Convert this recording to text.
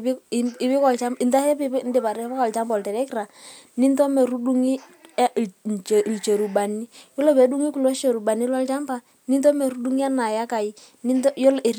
incho ake pee iindip atipika olchamba otarakita, nincho metudung'i ilcherubani yiolo pee edungi kulo cherubani lolchamba ninncho metudung'i enaa iakai,